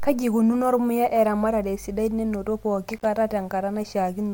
Kaji eikununo ormuya aramata esidai nenoto pookitoki te nkata naishaakino.